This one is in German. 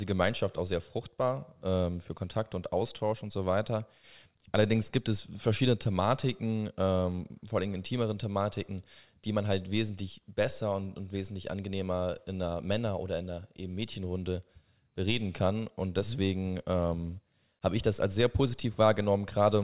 Gemeinschaft auch sehr fruchtbar ähm, für Kontakt und Austausch und so weiter. Allerdings gibt es verschiedene Thematiken, ähm, vor allem intimeren Thematiken, die man halt wesentlich besser und, und wesentlich angenehmer in einer Männer- oder in einer eben Mädchenrunde bereden kann. Und mhm. deswegen ähm, habe ich das als sehr positiv wahrgenommen, gerade